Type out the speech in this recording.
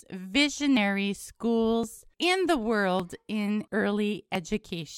visionary school schools in the world in early education.